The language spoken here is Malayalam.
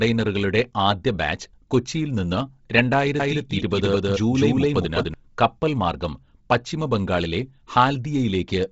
കണ്ടെയ്നറുകളുടെ ആദ്യ ബാച്ച് കൊച്ചിയിൽ നിന്ന് രണ്ടായിരത്തി ഇരുപത് ജൂലൈ മുപ്പതിന്‌ കപ്പൽ മാർഗ്ഗം പശ്ചിമ ബംഗാളിലെ ഹാൽദിയയിലേക്ക്